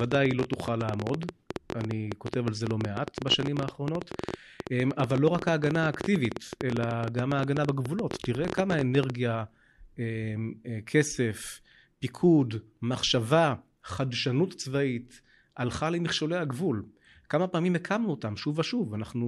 לוודאי היא לא תוכל לעמוד, אני כותב על זה לא מעט בשנים האחרונות, אמ, אבל לא רק ההגנה האקטיבית, אלא גם ההגנה בגבולות. תראה כמה אנרגיה, אמ, אה, כסף, פיקוד, מחשבה, חדשנות צבאית, הלכה למכשולי הגבול. כמה פעמים הקמנו אותם שוב ושוב אנחנו